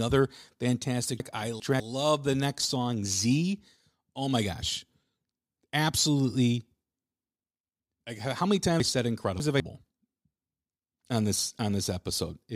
another fantastic track. I love the next song, Z, oh my gosh, absolutely. how many times have I said incredible on this on this episode? It